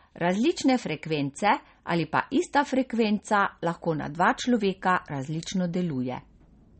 Različne frekvence ali pa ista frekvenca lahko na dva človeka različno deluje.